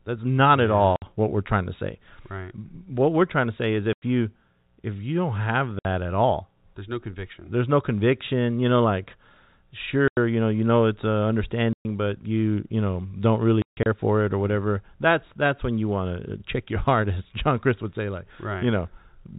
that's not at all what we're trying to say. Right. What we're trying to say is if you if you don't have that at all, there's no conviction. There's no conviction. You know, like sure you know you know it's a understanding but you you know don't really care for it or whatever that's that's when you want to uh, check your heart as john chris would say like right. you know